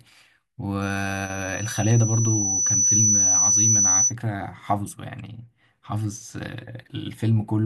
والخلية ده برضو كان فيلم عظيم انا على فكرة حافظه يعني حافظ آه، الفيلم كله